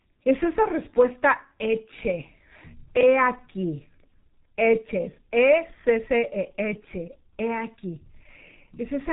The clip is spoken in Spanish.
Es esa respuesta eche, he aquí, eches, e c c e eche, he aquí. Es esa